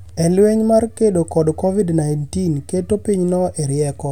e lweny mar kedo kod Covid-19 keto pinyno e rieko.